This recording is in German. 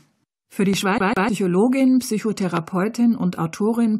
Für die Schweizer Psychologin, Psychotherapeutin und Autorin